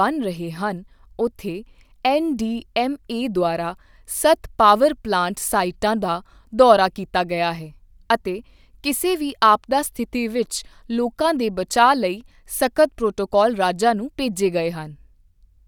ਬਣ ਰਹੇ ਹਨ ਉੱਥੇ ਐੱਨਡੀਐੱਮਏ ਦੁਆਰਾ ਸੱਤ ਪਾਵਰ ਪਲਾਂਟ ਸਾਈਟਾਂ ਦਾ ਦੌਰਾ ਕੀਤਾ ਗਿਆ ਹੈ ਅਤੇ ਕਿਸੇ ਵੀ ਆਪਦਾ ਸਥਿਤੀ ਵਿੱਚ ਲੋਕਾਂ ਦੇ ਬਚਾਅ ਲਈ ਸਖ਼ਤ ਪ੍ਰੋਟੋਕੋਲ ਰਾਜਾਂ ਨੂੰ ਭੇਜੇ ਗਏ ਹਨ